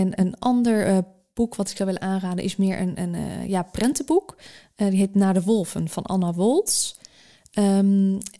En een ander eh, boek wat ik zou willen aanraden is meer een, een eh, ja, prentenboek. die heet Naar de Wolven van Anna Woltz. Ehm,